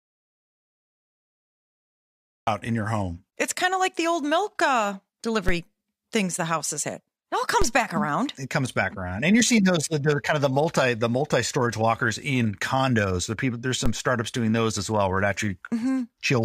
out in your home. It's kind of like the old milk uh, delivery things the houses had. It all comes back mm. around. It comes back around, and you're seeing those. They're kind of the multi the multi storage lockers in condos. The people there's some startups doing those as well, where it actually mm-hmm. chills